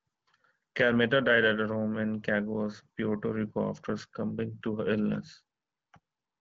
Carmita died at her home in Caguas, Puerto Rico after succumbing to her illness.